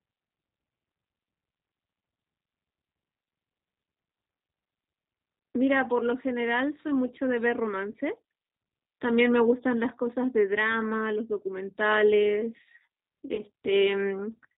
Mira, por lo general soy mucho de ver romances. También me gustan las cosas de drama, los documentales, este, mm,